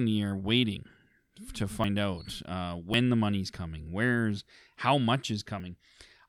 in the air waiting to find out uh, when the money's coming, where's how much is coming.